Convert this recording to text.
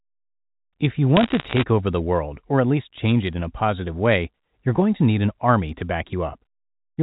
If you want to take over the world, or at least change it in a positive way, you're going to need an army to back you up. Your